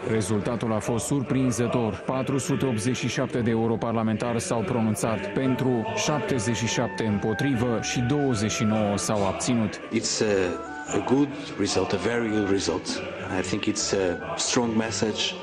Rezultatul a fost surprinzător. 487 de europarlamentari s-au pronunțat pentru, 77 împotrivă și 29 s-au abținut. It's a, a good result, a very good result. I think it's a strong message